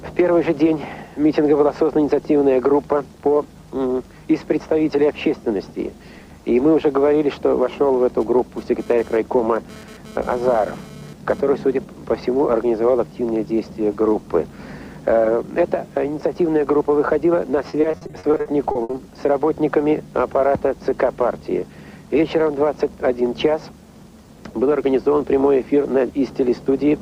В первый же день митинга была создана инициативная группа по, э, из представителей общественности. И мы уже говорили, что вошел в эту группу секретарь крайкома э, Азаров, который, судя по всему, организовал активные действия группы. Э, эта инициативная группа выходила на связь с Воротниковым, с работниками аппарата ЦК партии. Вечером 21 час был организован прямой эфир на, из телестудии